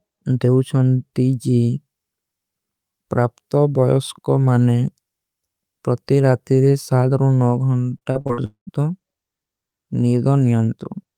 ଦେଵୁଛନତୀ ଜୀ ପ୍ରାପ୍ତୋ। ବଯୋସକୋ ମାନେ ପ୍ରତି ରାତିଦେ ସାଦରୋ ନୋ ଘଂଟା ପରଜୋଂତୋ। ନୀଦୋ ନିଯଂତୋ